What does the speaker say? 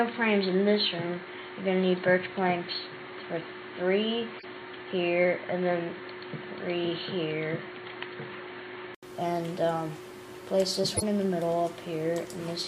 frames in this room, you're going to need birch planks for three here, and then three here. And, um, place this one in the middle up here, and this